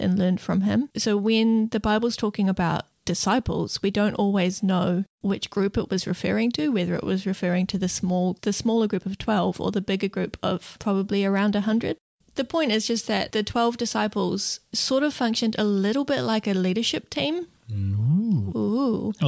and learned from him. So when the Bible's talking about disciples, we don't always know which group it was referring to, whether it was referring to the small the smaller group of 12 or the bigger group of probably around 100. The point is just that the 12 disciples sort of functioned a little bit like a leadership team Ooh. Ooh. Or